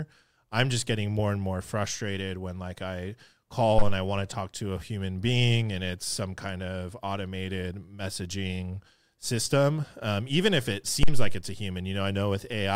I'm just getting more and more frustrated when like I call and I want to talk to a human being and it's some kind of automated messaging system, um, even if it seems like it's a human. You know, I know with AI